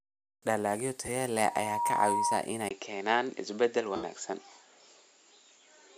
Dalagyada tayada leh ayaa ka caawiya inay keenaan isbeddel wanaagsan.